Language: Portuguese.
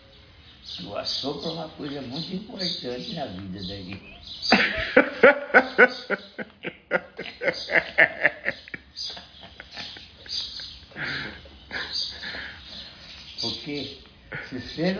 O assopro é uma coisa muito importante na vida da gente. Porque se você